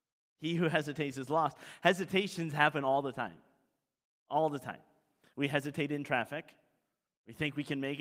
He who hesitates is lost. Hesitations happen all the time. All the time. We hesitate in traffic. We think we can make